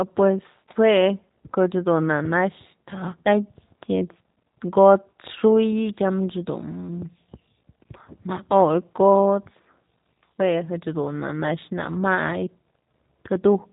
Pues jue, koch dun na nax tokatyë es kot's xuy tyam jedun maok kot's jue jëch nax nëmay tudujk